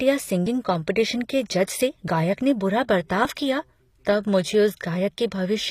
singing competition के जज से गायक ने बुरा बर्ताव किया तब मुझे उस गायक के भविष्य